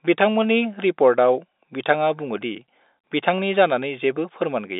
बिथांमोननि रिपर्टआव बिथाङा बुंदोंदि बिथांनि जानानै जेबो फोरमान